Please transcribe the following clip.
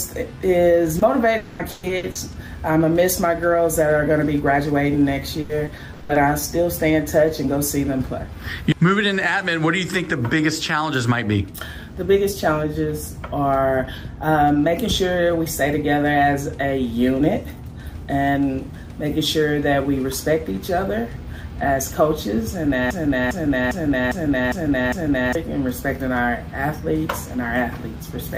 is motivating kids. I'm gonna miss my girls that are gonna be graduating next year, but I still stay in touch and go see them play. Moving into admin, what do you think the biggest challenges might be? The biggest challenges are um, making sure we stay together as a unit and making sure that we respect each other as coaches and as and respecting our athletes and our athletes